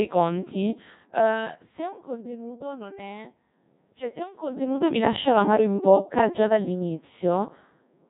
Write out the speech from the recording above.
conti, uh, se un contenuto non è... cioè se un contenuto mi lascia l'amaro in bocca già dall'inizio,